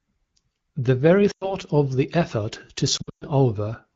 The very thought of the effort to swim over